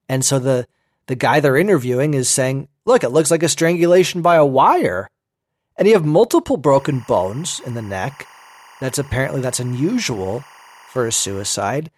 And so the the guy they're interviewing is saying, "Look, it looks like a strangulation by a wire." And you have multiple broken bones in the neck. That's apparently that's unusual for a suicide.